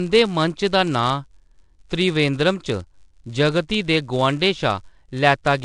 उंʼदे मंच दा नांऽ त्रिवेंद्रम च जगती दे गुआंढै शा लैता